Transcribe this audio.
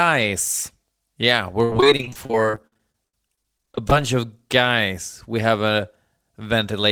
guys. Yeah, we're waiting for a bunch of guys. We have a ventilation